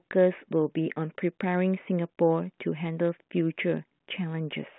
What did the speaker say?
focus will be on preparing Singapore to handle future challenges